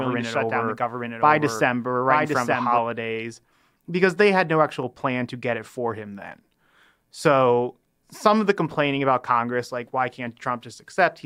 willing to shut down the government and over by December, right in front of the holidays, because they had no actual plan to get it for him then. So some of the complaining about Congress, like why can't Trump just accept